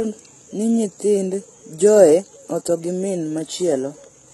ni nyithind Joe otho gi min machielo.